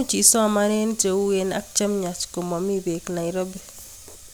isoman eng cheuwen ak chemyach komamii peek Nairobi